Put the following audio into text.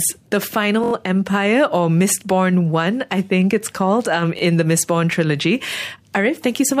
The Final Empire or Mistborn One, I think it's called, um, in the Mistborn trilogy. Arif, thank you so